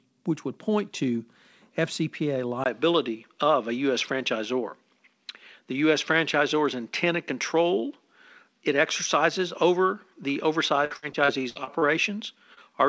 which would point to FCPA liability of a U.S. franchisor. The U.S. franchisor's intent and control it exercises over the oversized franchisee's operations are factors